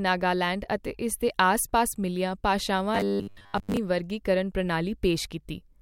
ਨਾਗਾਲੈਂਡ ਅਤੇ ਇਸ ਦੇ ਆਸ ਪਾਸ ਮਿਲੀਆਂ ਭਾਸ਼ਾਵਾਂ ਲਈ ਆਪਣੀ ਵਰਗੀਕਰਨ ਪ੍ਰਣਾਲੀ ਪੇਸ਼ ਕੀਤੀ।